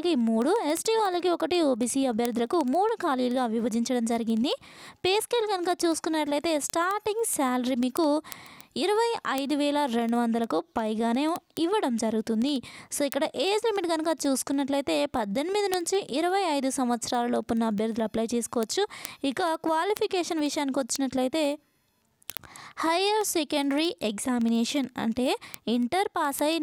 మూడు ఎస్టీ వాళ్ళకి ఒకటి ఓబీసీ అభ్యర్థులకు మూడు ఖాళీలుగా విభజించడం జరిగింది పే స్కేల్ కనుక చూసుకున్నట్లయితే స్టార్టింగ్ శాలరీ మీకు ఇరవై ఐదు వేల రెండు వందలకు పైగానే ఇవ్వడం జరుగుతుంది సో ఇక్కడ ఏజ్ లిమిట్ కనుక చూసుకున్నట్లయితే పద్దెనిమిది నుంచి ఇరవై ఐదు సంవత్సరాల ఉన్న అభ్యర్థులు అప్లై చేసుకోవచ్చు ఇక క్వాలిఫికేషన్ విషయానికి వచ్చినట్లయితే హయ్యర్ సెకండరీ ఎగ్జామినేషన్ అంటే ఇంటర్ పాస్ అయిన